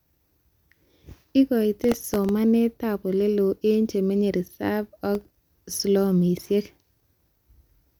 Ikotee somaneteab olelo eng chemenye reserve ak slumishek